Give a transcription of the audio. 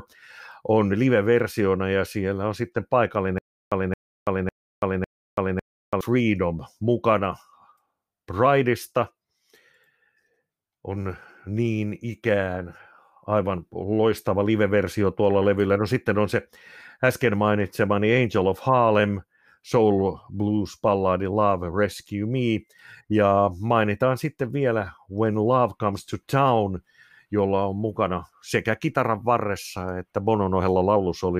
on live-versiona ja siellä on sitten paikallinen Freedom mukana Prideista on niin ikään aivan loistava live-versio tuolla levyllä. No sitten on se äsken mainitsemani Angel of Harlem, Soul Blues palladi Love Rescue Me. Ja mainitaan sitten vielä When Love Comes to Town, jolla on mukana sekä kitaran varressa että Bonon ohella laulusolistina